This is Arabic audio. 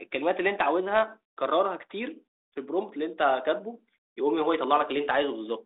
الكلمات اللي انت عاوزها كررها كتير في البرومبت اللي انت كاتبه يقوم هو يطلع لك اللي انت عايزه بالظبط